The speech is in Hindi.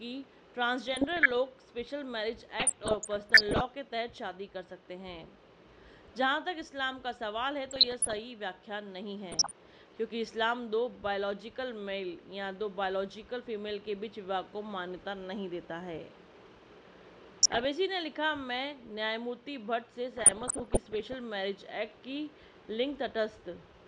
कि ट्रांसजेंडर लोग स्पेशल मैरिज एक्ट और पर्सनल लॉ के तहत शादी कर सकते हैं जहाँ तक इस्लाम का सवाल है तो यह सही व्याख्या नहीं है क्योंकि इस्लाम दो बायोलॉजिकल मेल या दो बायोलॉजिकल फीमेल के बीच विवाह को मान्यता नहीं देता है अबेसी ने लिखा मैं न्यायमूर्ति भट्ट से सहमत हूँ कि स्पेशल मैरिज एक्ट की लिंग तटस्थ